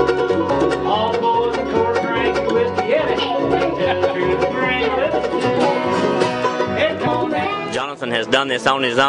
has done this on his